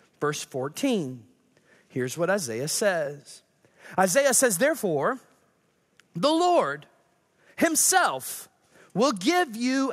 verse 14. Here's what Isaiah says Isaiah says, Therefore, the Lord himself will give you